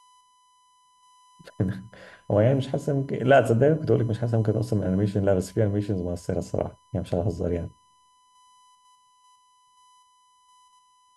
هو يعني مش حاسس ممكن لا تصدقني كنت اقول لك مش حاسس ممكن اصلا من انيميشن لا بس في انيميشنز مؤثرة الصراحة يعني مش ههزر يعني